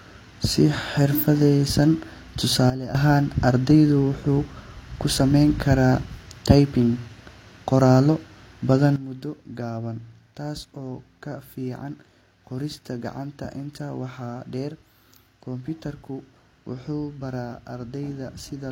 si xirfadeysan. Tusaale ahaan, ardaygu wuxuu ku samayn karaa typing qoraallo badan muddo gaaban, taas oo ka fiican qorista gacanta. Intaa waxaa dheer, kombiyuutarka wuxuu barayaa ardayda sida